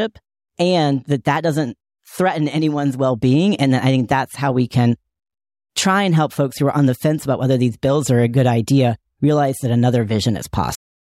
and that that doesn't threaten anyone's well-being and i think that's how we can try and help folks who are on the fence about whether these bills are a good idea realize that another vision is possible